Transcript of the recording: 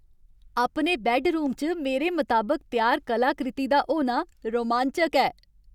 अपने बैड्डरूम च मेरे मताबक त्यार कलाकृति दा होना रोमांचक ऐ।